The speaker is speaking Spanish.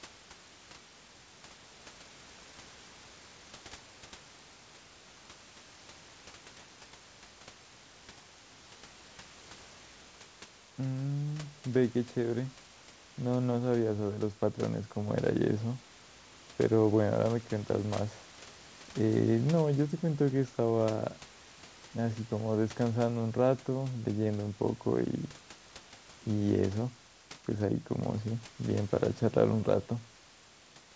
Mm, ve qué chévere. No, no sabía eso de los patrones, cómo era y eso. Pero bueno, ahora me cuentas más. Eh, no, yo te cuento que estaba así como descansando un rato, leyendo un poco y, y eso. Pues ahí como sí, bien para charlar un rato.